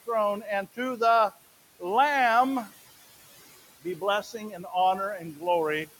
throne and to the Lamb be blessing and honor and glory